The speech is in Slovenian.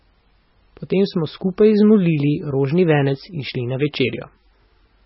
Potem smo skupaj zmolili rožni venec in šli na večerjo.